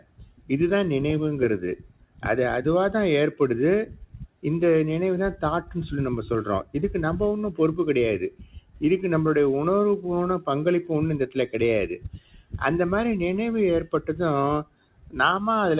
இதுதான் நினைவுங்கிறது அது அதுவாக தான் ஏற்படுது இந்த நினைவு தான் தாட்டுன்னு சொல்லி நம்ம சொல்கிறோம் இதுக்கு நம்ம ஒன்றும் பொறுப்பு கிடையாது இதுக்கு நம்மளுடைய உணர்வுபூர்வ பங்களிப்பு ஒன்றும் இந்த இடத்துல கிடையாது அந்த மாதிரி நினைவு ஏற்பட்டதும் நாம் அதில்